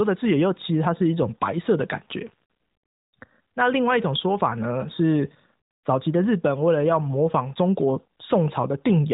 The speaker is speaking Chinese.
的字野又其实它是一种白色的感觉。那另外一种说法呢，是早期的日本为了要模仿中国宋朝的定